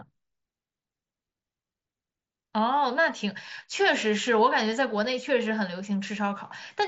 哦，那挺，确实是我感觉在国内确实很流行吃烧烤，但